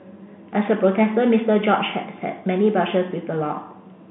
as a protester Mister George has had many brushes with the law